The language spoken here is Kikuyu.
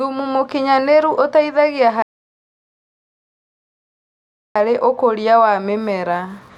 Thũmũ mũkĩnyanĩrũ ũteĩthagĩa harĩ ũkũrĩa wa mĩmera